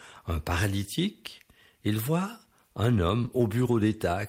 un paralytique, il voit un homme au bureau des taxes